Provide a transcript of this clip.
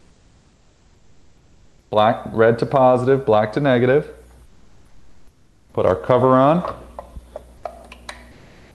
Black, red to positive, black to negative. Put our cover on.